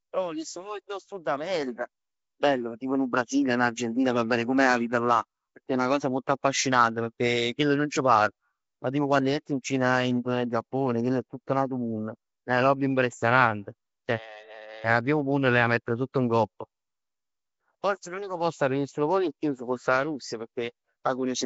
Però jess proprio in Sud America. Bello tipo nu Brasile, n'Argentina, p' verè comm è 'a vita là. Pecchè è 'na cosa molto affascinante, pecchè chell nun c' pare. Ma tipo quann jett in Cina e in Giappone, chell è tutt n'atu munn. 'Na roba impressionante. 'E 'a piiglià 'o munn e l'e 'a mettere sott e ngopp. Forse l'unico posto arò jess nu poc 'e chiù foss 'a Russia pecchè, p' 'a curiosità,